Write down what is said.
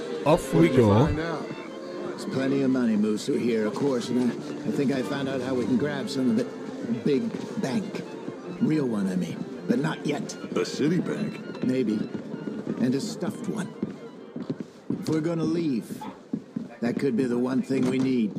Off we go. There's plenty of money moves through here, of course, and I, I think I found out how we can grab some of that Big bank. Real one, I mean. But not yet. A city bank? Maybe and a stuffed one. If we're gonna leave, that could be the one thing we need.